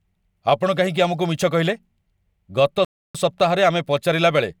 ଆପଣ କାହିଁକି ଆମକୁ ମିଛ କହିଲେ, ଗତ ସପ୍ତାହରେ ଆମେ ପଚାରିଲାବେଳେ